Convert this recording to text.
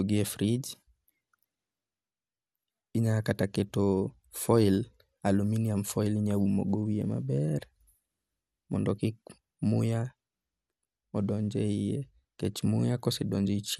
e frij, inya kata keto foil, aluminium folil inya umogo wiye maber mondo kik muya odonj e iye. Nikech muya kosedonjo ei